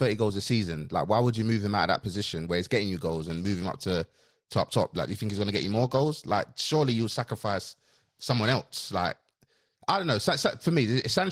thirty goals a season, like why would you move him out of that position where he's getting you goals and move him up to top top? Like do you think he's going to get you more goals? Like surely you'll sacrifice someone else. Like I don't know. For me, Sancho